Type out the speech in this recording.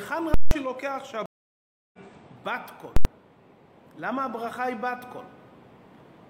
מהיכן רש"י לוקח שהברכה בת קול? למה הברכה היא בת קול?